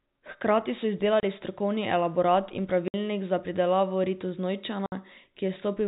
Hkrati so izdelali strokovni elaborat in pravilnik za pridelavo ritoznojčana, ki je stopil